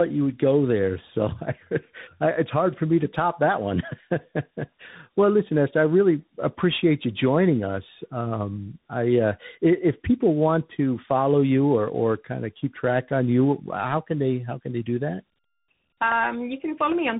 you would go there. So I, I, it's hard for me to top that one. well, listen, Esther, I really appreciate you joining us. Um, I uh, if people want to follow you or or kind of keep track on you, how can they how can they do that? Um, you can follow me on